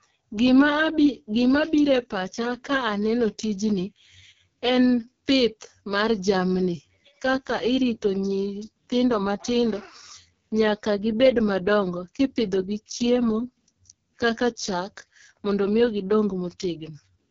Gima abi, gima biro e pacha ka aneno tijni en pith mar jamni kaka irito nyithindo matindo nyaka gibed madongo kipidho gi chiemo kaka chak mondo omiyo gidong motegno.